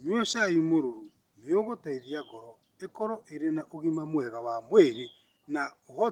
Nyua cai mũruru nĩ ũgũteithia ngoro ĩkorũo ĩrĩ na ũgima mwega wa mwĩrĩ na ũhote